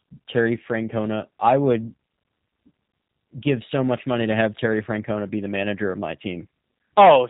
Terry Francona. I would give so much money to have Terry Francona be the manager of my team. Oh,